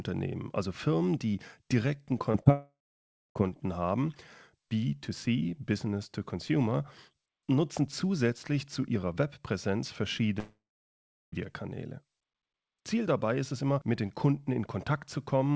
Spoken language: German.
also Firmen, die direkten Kontakt Endkunden haben, B2C, Business to Consumer, nutzen zusätzlich zu ihrer Webpräsenz verschiedene Social-Media-Kanäle. Ziel dabei ist es immer, mit den Kunden in Kontakt zu kommen